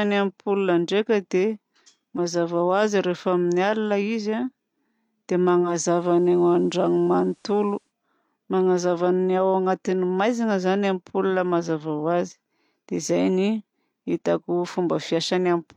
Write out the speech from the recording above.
ampoule ndraika dia mazava ho azy rehefa amin'ny alina izy dia magnazava ny ao an-dragno magnontolo. Magnazava ny ao anaty ny maizina zany ny ampoule mazava ho azy. Dia izay ny hitako fomba fiasan'ny